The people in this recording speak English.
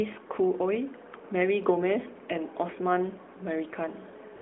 Khoo Oei Mary Gomes and Osman Merican